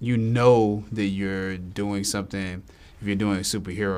you know that you're doing something. If you're doing a superhero,